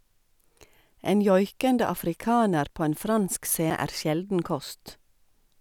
En joikende afrikaner på en fransk scene, er sjelden kost.